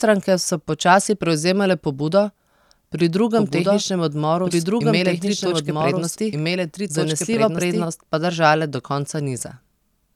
so počasi prevzemale pobudo, pri drugem tehničnem odmoru imele tri točke prednosti, zanesljivo prednost pa držale do konca niza.